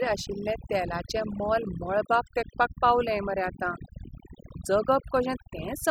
आशिल्लें तेलाचें मोल मळबाक तेंकपाक पावलें मरे आतां. जगप कशें तेंच